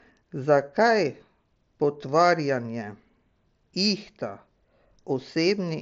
Zakaj potvarjanje, ihta, osebni